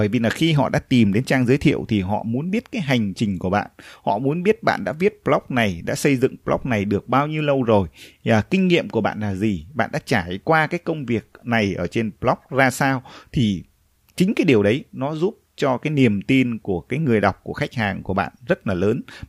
Bởi vì là khi họ đã tìm đến trang giới thiệu thì họ muốn biết cái hành trình của bạn. Họ muốn biết bạn đã viết blog này, đã xây dựng blog này được bao nhiêu lâu rồi, à, kinh nghiệm của bạn là gì, bạn đã trải qua cái công việc này ở trên blog ra sao thì chính cái điều đấy nó giúp cho cái niềm tin của cái người đọc của khách hàng của bạn rất là lớn